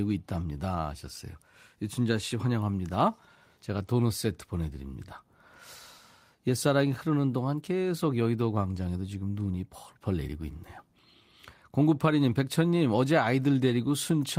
있답니다. 하셨어요. 예, 준자 씨 환영합니다. 제가 도넛 세트 보내드립니다. 옛사랑이 흐르는 동안 계속 여의도 광장에도 지금 눈이 펄펄 내리고 있네요. 0982님, 백천님, 어제 아이들 데리고 순천